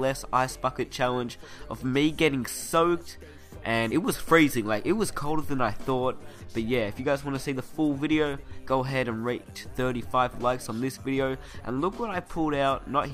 Ice Bucket Challenge of me getting soaked and it was freezing like it was colder than I thought but yeah if you guys want to see the full video go ahead and rate 35 likes on this video and look what I pulled out not